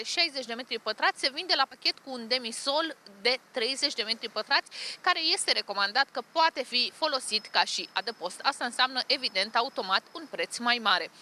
60 de metri pătrați se vinde la pachet cu un demisol de 30 de metri pătrați, care este recomandat că poate fi folosit ca și adăpost. Asta înseamnă, evident, automat un preț mai mare.